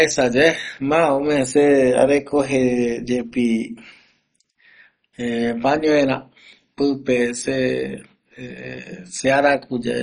aesa yave ma ome se arekoje yepi pañuera pupe se arakuye